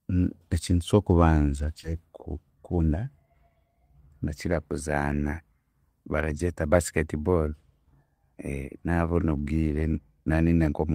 ekintu ky'okubanza ku- kukunda, ndakira kuzaana baragyeta basketball, naabona obwire naanenda